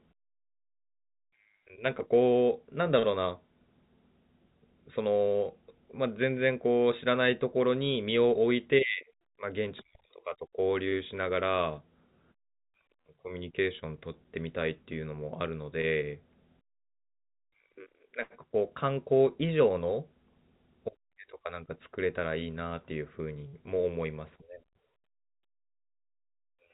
なんかこう、なんだろうな、その、まあ、全然こう知らないところに身を置いて、まあ、現地の人とかと交流しながらコミュニケーション取ってみたいっていうのもあるので、なんかこう観光以上の思いとかなんか作れたらいいなっていうふうにも思いますね。